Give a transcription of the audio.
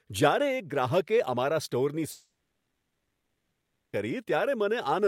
જ્યારે એક ગ્રાહકે અમારા સ્ટોરની કરી ત્યારે મને આનંદ